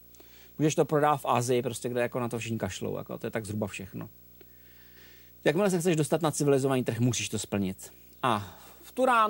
Můžeš to prodávat v Asii, prostě, kde jako na to všichni kašlou. Jako, to je tak zhruba všechno. Jakmile se chceš dostat na civilizovaný trh, musíš to splnit. A v Turánu,